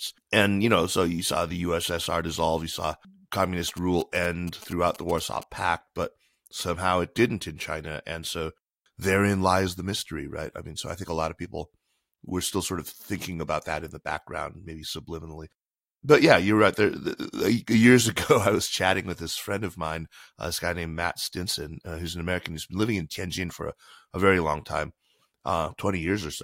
and you know, so you saw the USSR dissolve, you saw communist rule end throughout the Warsaw Pact, but somehow it didn't in China, and so therein lies the mystery, right? I mean, so I think a lot of people we're still sort of thinking about that in the background, maybe subliminally. But yeah, you're right. There, the, years ago, I was chatting with this friend of mine, uh, this guy named Matt Stinson, uh, who's an American who's been living in Tianjin for a, a very long time, uh, 20 years or so.